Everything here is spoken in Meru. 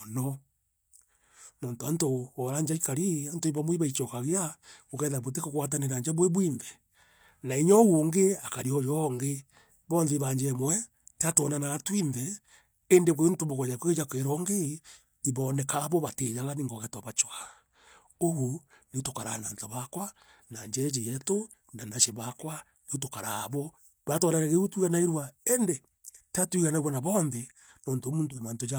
nontu antu orea njaa ikarii. antu bamwe ibaichokagia bukeethira butikugwatanira nja bwi bwinthe na inya oou uungi, akari o joongi bonthe iba nja imwe tia twonanaa twinthe iindi untu bukeja kwija ukeera oongii. ibonekaa bo batijaga ninga ugeeta ubacua. Ou niu tukaraa na antu baakwa na njaa iiji yeetu, na nache baakwa niu tukaraa abo, twiganairua, iindi, tia twiganagua na bonthe uuntu muntu ee mantu